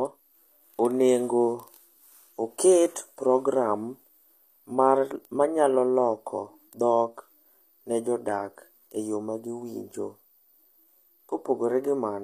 onego oket program mar manyalo loko dhok ne jodak eyo magiwinjo. Kopogore gi mano,